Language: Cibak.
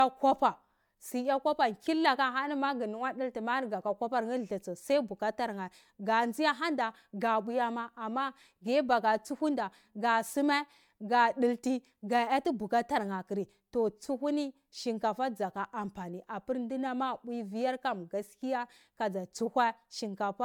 a kwaba killa ka hani ma baku mora dolti ke uwe koba thlisu sai bukatarye kashihanda ka buwema kuye baka tsuhunda kasme ka dilti ka ti, tsuhuni shinkafa saka, kaati bukatar, to tjuhni shikafuno bir dunam awe fear kam kasa tsuwye shinkafa